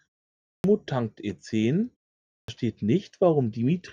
Helmut tankt E-zehn und versteht nicht, warum Dimitri